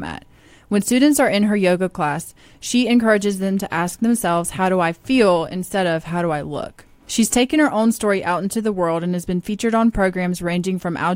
mat. When students are in her yoga class, she encourages them to ask themselves, How do I feel? instead of How do I look? She's taken her own story out into the world and has been featured on programs ranging from Al